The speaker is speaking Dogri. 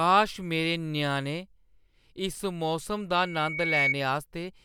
काश मेरे ञ्याणे इस मौसम दा नंद लैने आस्तै